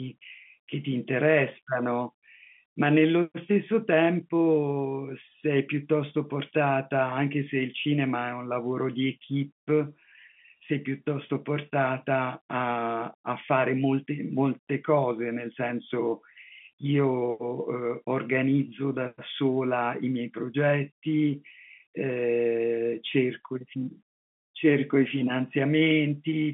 che ti interessano ma nello stesso tempo sei piuttosto portata, anche se il cinema è un lavoro di equip, sei piuttosto portata a, a fare molte, molte cose, nel senso io eh, organizzo da sola i miei progetti, eh, cerco, i fi- cerco i finanziamenti,